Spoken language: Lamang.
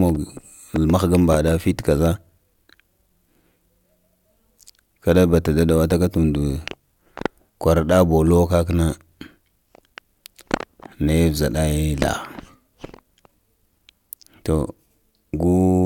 mogo muhgan mbaɗa fit gaza, kaɗa bata da ɗawan uda, kwar ɗa gothlowo gagnai ne zɗayin to gli